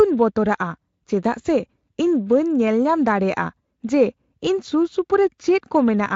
ᱫᱩᱧ ᱵᱚᱛᱚᱨᱟᱜᱼᱟ ᱪᱮᱫᱟᱜ ᱥᱮ ᱤᱧ ᱵᱟᱹᱧ ᱧᱮᱞᱧᱟᱢ ᱫᱟᱲᱮᱭᱟᱜᱼᱟ ᱡᱮ ᱤᱧ ᱥᱩᱨᱼᱥᱩᱯᱩᱨᱮ ᱪᱮᱫ ᱠᱚ ᱢᱮᱱᱟᱜᱼᱟ